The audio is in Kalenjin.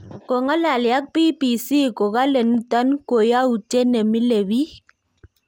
Kong'alali ak BBC kokale"Niton ko yautiet nemile biik"